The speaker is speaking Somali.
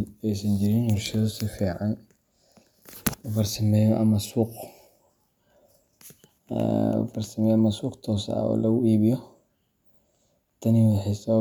warshado si fiican u farsameeya ama suuq toos ah oo lagu iibiyo. Tani waxay